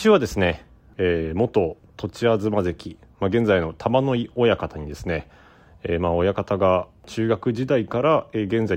週はですね、え元栃東関、まあ、現在の玉の井親方にですね、えまあ、親方が中学時代から、え現在